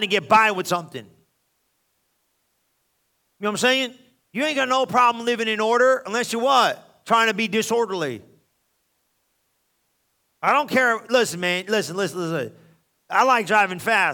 to get by with something. You know what I'm saying? You ain't got no problem living in order unless you're what? Trying to be disorderly. I don't care. Listen, man. Listen, listen, listen. I like driving fast.